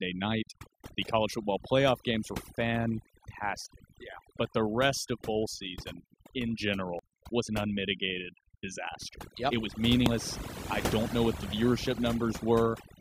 night. The college football playoff games were fantastic. Yeah. But the rest of bowl season in general was an unmitigated disaster. Yeah, It was meaningless. I don't know what the viewership numbers were,